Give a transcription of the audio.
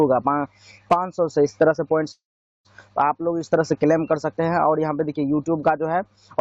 होगा पाँच सौ से इस तरह से पॉइंट से तो आप लोग इस तरह से क्लेम कर सकते हैं और यहाँ पे देखिए यूट्यूब का जो है